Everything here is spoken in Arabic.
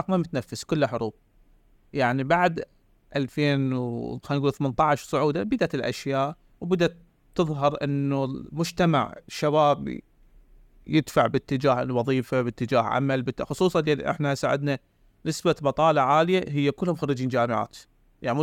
ما متنفس كلها حروب يعني بعد 2000 و خلينا نقول 18 صعودا بدات الاشياء وبدات تظهر انه المجتمع شبابي يدفع باتجاه الوظيفه باتجاه عمل خصوصا احنا ساعدنا نسبه بطاله عاليه هي كلهم خريجين جامعات يعني مو